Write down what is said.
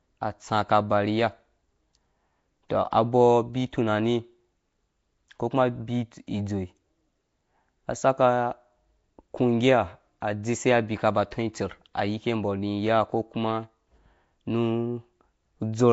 atsã kũ aba ni iya tɔ abɔɔ bi tunani ko kuma abi itsei a saka a kngge ha a dzisuwe abi kaba tɔ itser ayike mbɔ ni iya ko kuma nu dzorha